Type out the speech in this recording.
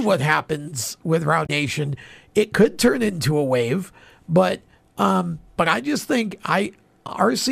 what happens with Rowdy Nation. It could turn into a wave, but um, but I just think I RCR